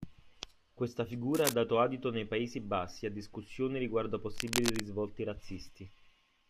Questa figura ha dato adito nei Paesi Bassi a discussioni riguardo possibili risvolti razzisti.